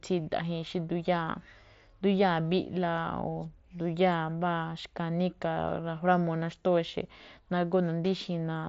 tsída̱ꞌ jii̱n xí nduyáa̱, nduyáa̱ mbiꞌla o nduyáa̱ mbáa xka̱ní i̱ka̱ rafrámuu ná xtóo exe̱, nagóo̱ na̱díxi̱i̱n,